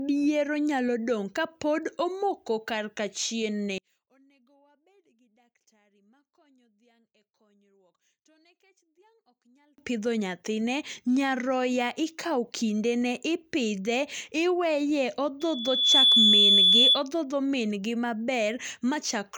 biero nyalo dong' kapod omoko karka chien ne. Onego wabedgi daktari makonyo dhiang' e konyruok. To nekech dhiang' oknyal pidho nyathine, nyaroya ikao kindene, ipidhe, iweye othotho chak min gi, othotho min gi maber machak